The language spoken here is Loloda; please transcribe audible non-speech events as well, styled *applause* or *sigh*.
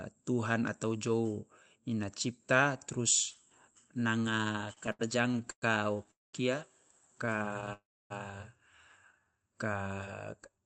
tuhan atau jou ina cipta trus nanga karjangkau kia doka *hesitation*